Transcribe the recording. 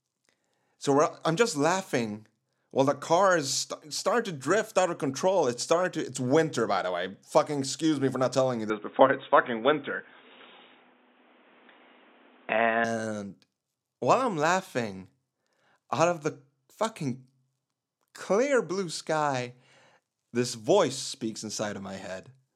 So I'm just laughing while the car st- start to drift out of control. It's starting to. It's winter, by the way. Fucking excuse me for not telling you this before. It's fucking winter. And while I'm laughing, out of the fucking clear blue sky, this voice speaks inside of my head.